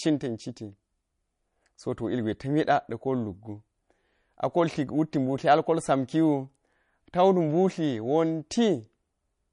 cin ten citi so to ilgwe ta̱mi ɗa da̱ kol luk gu a kol tlik wutti mbudli hal kol samki wu ta wut mbudli wonti